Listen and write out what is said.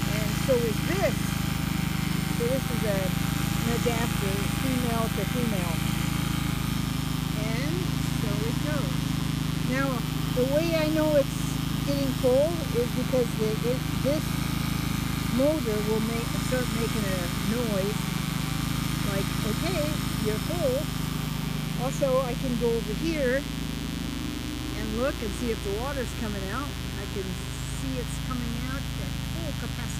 and so is this. So this is a, an adapter, female to female. And so it goes. Now the way I know it's getting full is because the, it, this motor will make start making a noise like, okay, you're full. Also, I can go over here and look and see if the water's coming out. I can see it's coming out at full capacity,